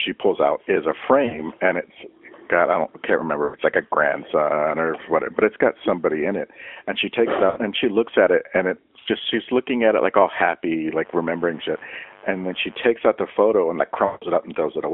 she pulls out is a frame, and it's got I don't can't remember it's like a grandson or whatever, but it's got somebody in it. And she takes it out and she looks at it, and it's just she's looking at it like all happy, like remembering shit. And then she takes out the photo and like crumbles it up and throws it